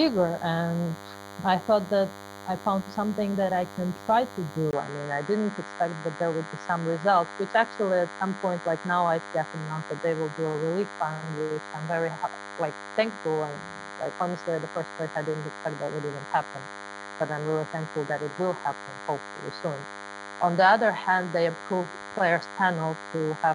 bigger and I thought that I found something that I can try to do. I mean, I didn't expect that there would be some result, which actually at some point, like now, ITF announced that they will do a relief fund, which I'm very like thankful and like honestly, at the first place, I didn't expect that would even happen, but I'm really thankful that it will happen hopefully soon. On the other hand, they approved players panel to have